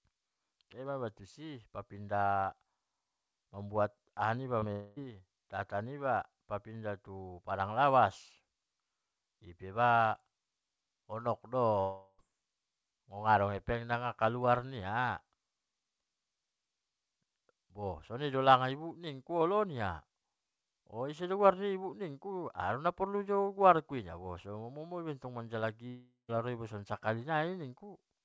Kehe ma iba tusi papinda kaka niba paindah tu padang lawas, ima honok do naadong hepeng na nakaluar nia, bo soni dolai ibuk ningku olo nia, ise dolai guar ni ibu aha do naporlu diho guarku nia, su pasuo sakali na lek u